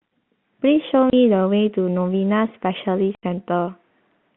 please show me the way to Novena Specialist Centre